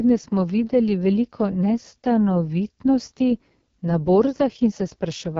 smo videli veliko nestanovitnosti na borzah in se spraševali,